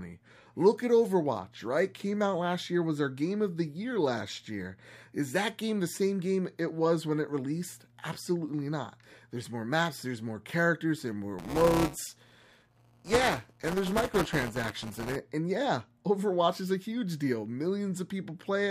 money. Look at Overwatch, right? Came out last year, was our game of the year last year. Is that game the same game it was when it released? Absolutely not. There's more maps, there's more characters, There's more modes yeah, and there's microtransactions in it. And yeah, Overwatch is a huge deal. Millions of people play